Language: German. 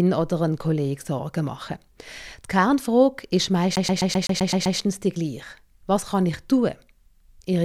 oder einen Kollegen Sorgen machen. Die Kernfrage ist meistens die gleiche. Was kann ich tun? Ihre